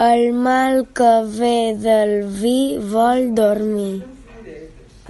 El mal que ve del vi vol dormir.